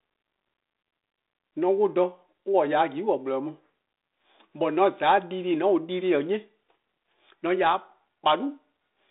:on 'wluh dha, an-a' :ya 'de :jini, an :gble-dih on. Jorwor: :mor :on :za 'de dii-deh+ :on ta-uh dii-a 'nyi, :mor :on :ya 'de :kpalu',